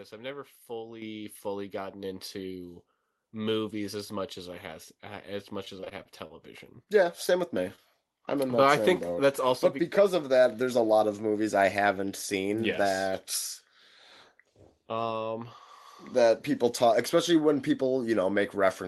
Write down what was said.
this. I've never fully fully gotten into movies as much as I has as much as I have television. Yeah, same with me. I'm in that. But I think boat. that's also. But be- because of that, there's a lot of movies I haven't seen yes. that. Um. That people talk, especially when people you know make references